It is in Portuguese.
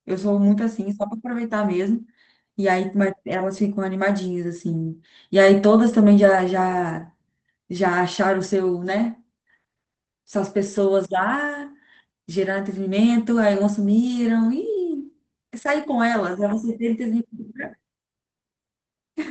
Eu sou muito assim, só pra aproveitar mesmo. E aí, mas elas ficam animadinhas, assim. E aí todas também já, já, já acharam o seu, né? Essas pessoas lá, geraram entretenimento, aí umas sumiram. Ih, sair com elas, elas